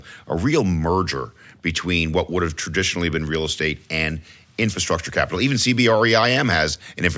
a real merger between what would have traditionally been real estate and infrastructure capital. Even CBREIM has an